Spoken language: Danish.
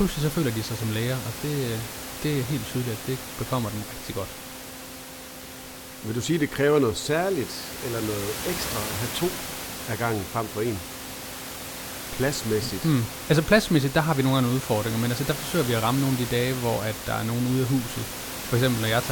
pludselig så føler de sig som læger, og det, det er helt tydeligt, at det bekommer dem rigtig godt. Vil du sige, at det kræver noget særligt eller noget ekstra at have to af gangen frem for en? Pladsmæssigt? Mm. Altså pladsmæssigt, der har vi nogle gange udfordringer, men altså der forsøger vi at ramme nogle af de dage, hvor at der er nogen ude af huset. For eksempel når jeg tager